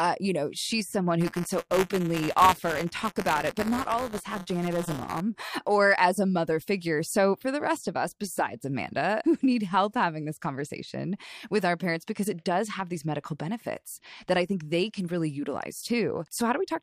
uh, you know, she's someone who can so openly offer and talk about it, but not all of us have Janet as a mom or as a mother figure. So for the rest of us, besides Amanda, who need help having this conversation with our parents, because it does have these medical benefits that I think they can really utilize too. So, how do we talk